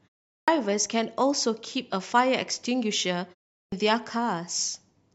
drivers can also keep a fire extinguisher in their cars